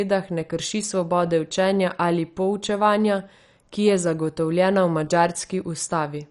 besedah ne krši svobode učenja ali poučevanja, ki je zagotovljena v madžarski ustavi.